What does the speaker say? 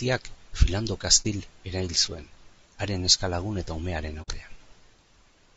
Philando Castile erail zuen, haren neska-lagun eta umearen aurrean.